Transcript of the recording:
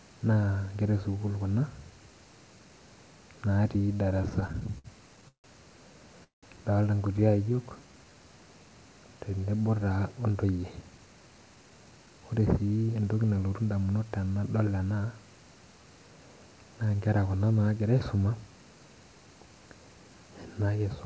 naa nkera esukuul kuna, natii darasa. Adolta nkuti ayiok, tenebo taa ontoyie. Ore si entoki nalotu indamunot tenadol ena, naa nkera kuna nagira aisuma, enakisuma